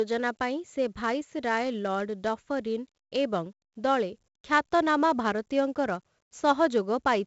ଯୋଜନା ପାଇଁ ସେ ଭାଇସରାୟ ଲର୍ଡ଼ ଡ଼ଫରିନ ଏବଂ ଦଳେ ଖ୍ୟାତନାମା ଭାରତୀୟଙ୍କର ସହଯୋଗ